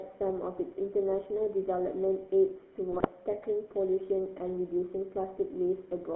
some of its international development aid towards tackling pollution and reducing plastic waste abroad